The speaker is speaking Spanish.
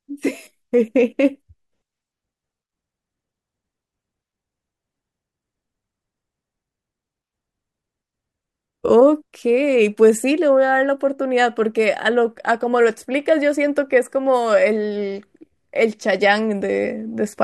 Ok, pues sí, le voy a dar la oportunidad porque a lo, a como lo explicas, yo siento que es como el, el Chayán de, de